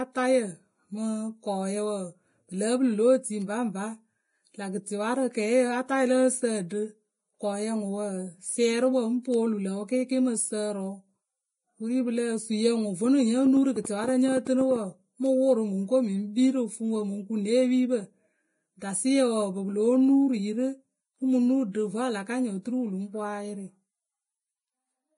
atayǝ mǝ kɔɔyǝ wǝǝ pǝ lǝ́ǝ pɨlɨ lǒ otui ŋpaŋpa. Lä gɩtɩwaarǝ kɛɛyǝ atayǝ lǝ́ǝ sǝǝɖǝ, kɔɔyǝ ŋwǝ wǝǝ, siɛrǝwǝ ŋ pwolu lǝ̈ wǝ kɩkɩɩkɩɩ ŋ mǝ sǝǝrǝ wǝ. Wǝ ri pǝlǝ, suyǝ ŋwǝ vonuŋ nyo nuuru gǝtɩwaarǝ nyǝ tɨnɨ wǝǝ, ŋ mǝ wʊʊ rǝ mǝ ŋ ko mǝ ŋ kpii rǝ fuŋwǝ mǝ ŋ ku ne epipǝ. Dasɩyǝ wǝ, ŋpɨ pɨ lóo nuurui yǝ rǝ pǝ ŋ mǝ nuuru vǝ́ a la ka nyɩŋ oturu wǝ lǝŋ poŋ a yɩrɩ.